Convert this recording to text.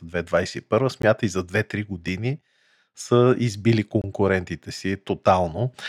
2020-2021, смята и за 2-3 години са избили конкурентите си тотално.